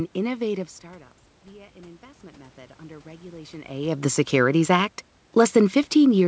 innovative startups via an investment method under Regulation A of the Securities Act? Less than 15 years